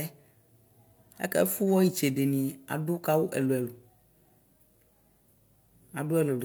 aka ɛfuwɔ itsedeni adʋkawʋ ɛlʋ ɛlʋ adi ɛlʋ ɛlʋ